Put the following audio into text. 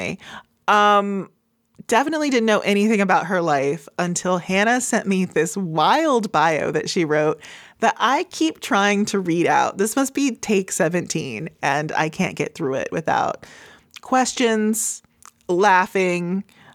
me. Um, definitely didn't know anything about her life until Hannah sent me this wild bio that she wrote that I keep trying to read out. This must be take 17, and I can't get through it without questions, laughing,